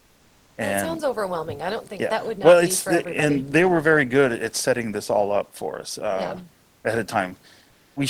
and, that sounds overwhelming i don't think yeah. that would not well, it's the, and they were very good at setting this all up for us uh, yeah. ahead of time we